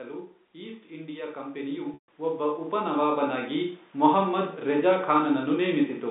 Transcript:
East India ಕಂಪನಿಯು ಒಬ್ಬ ಉಪನವಾಬನಾಗಿ ಮೊಹಮ್ಮದ್ ರೆಜಾ ಖಾನನನ್ನು ನೇಮಿಸಿತು.